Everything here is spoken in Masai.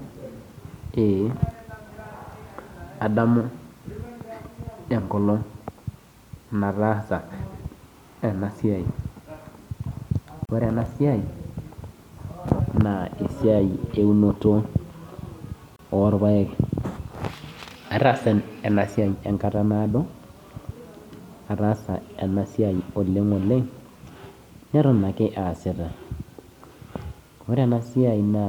Ee adamu enkolong nataasa enasiai . Ore enasiai naa esiai eunoto orpaek , ataasa enasiai enkata naado , ataasa enasiai oleng oleng neton ake aasita , ore enasiai naa